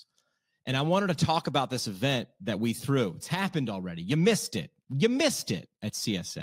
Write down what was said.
And I wanted to talk about this event that we threw. It's happened already. You missed it. You missed it at CSM